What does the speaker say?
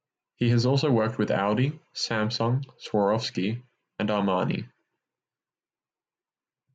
He has also worked with Audi, Samsung, Swarowski and Armani.